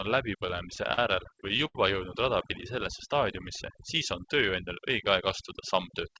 on läbipõlemise äärel või juba jõudnud rada pidi sellesse staadiumisse, siis on tööandjal õige aeg astuda samm töötaja